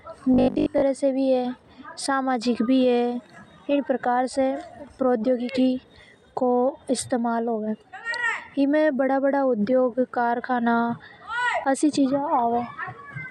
चीजा को